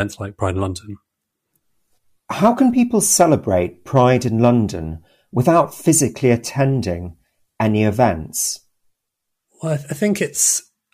events like Pride in London. How can people celebrate Pride in London without physically attending any events? Well, I, th- I think it's